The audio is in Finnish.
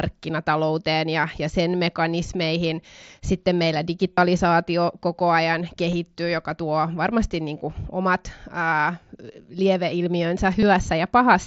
markkinatalouteen ja, ja sen mekanismeihin. Sitten meillä digitalisaatio koko ajan kehittyy, joka tuo varmasti niin kuin omat ää, lieveilmiönsä hyvässä ja pahassa